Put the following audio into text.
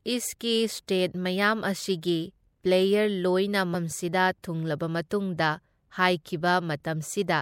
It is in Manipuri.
ꯏꯁꯀꯤ ꯁ꯭ꯇꯦꯠ ꯃꯌꯥꯝ ꯑꯁꯤꯒꯤ ꯄ꯭ꯂꯦꯌꯔ ꯂꯣꯏꯅ ꯃꯐꯝꯁꯤꯗ ꯊꯨꯡꯂꯕ ꯃꯇꯨꯡꯗ ꯍꯥꯏꯈꯤꯕ ꯃꯇꯝꯁꯤꯗ